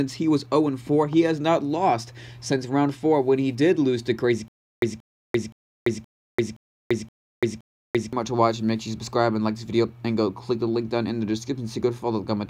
since he was 0-4. He has not lost since round four when he did lose to Crazy much for watching. Make sure you subscribe and like this video, and go click the link down in the description to go follow the competition,